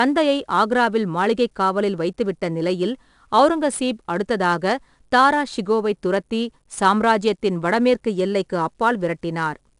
தந்தையை ஆக்ராவில் மாளிகைக் காவலில் வைத்துவிட்ட நிலையில், அவுரங்கசீப் அடுத்ததாக தாரா ஷிகோவை துரத்தி சாம்ராஜ்யத்தின் வடமேற்கு எல்லைக்கு அப்பால் விரட்டினார்.